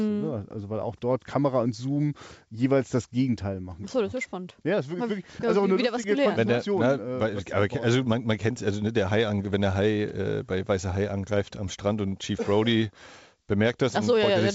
Mhm. Ne? Also weil auch dort Kamera und Zoom jeweils das Gegenteil machen. Achso, das ist spannend. Ja, das ist wirklich, wirklich also auch eine wieder lustige Konstruktion. Ne, äh, also man, man kennt es, also ne, der Hai, wenn der Hai äh, bei Weißer Hai angreift am Strand und Chief Brody bemerkt das so, und ja, ja, sich